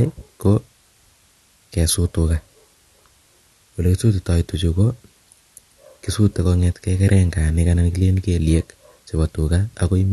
kokesut tuga olekisutitoi tuga Chu ko kisute kainget geliek akoi